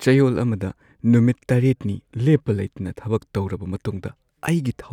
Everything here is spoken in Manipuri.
ꯆꯌꯣꯜ ꯑꯃꯗ ꯅꯨꯃꯤꯠ ꯷ꯅꯤ ꯂꯦꯞꯄ ꯂꯩꯇꯅ ꯊꯕꯛ ꯇꯧꯔꯕ ꯃꯇꯨꯡꯗ ꯑꯩꯒꯤ